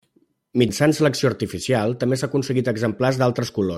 Mitjançant selecció artificial, també s'ha aconseguit exemplars d'altres colors,